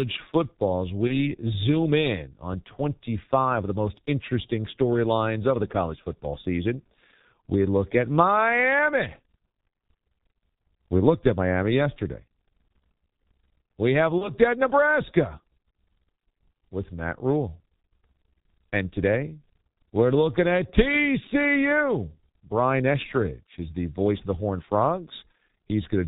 football as we zoom in on 25 of the most interesting storylines of the college football season. We look at Miami. We looked at Miami yesterday. We have looked at Nebraska with Matt Rhule. And today, we're looking at TCU. Brian Estridge is the voice of the Horned Frogs. He's going to